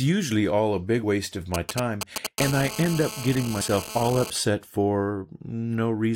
usually all a big waste of my time, and I end up getting myself all upset for no reason